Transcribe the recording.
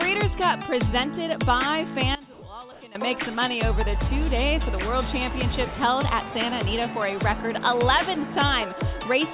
Breeders' Cup presented by FanDuel. All looking to make some money over the two days for the World Championships held at Santa Anita for a record 11th time. Race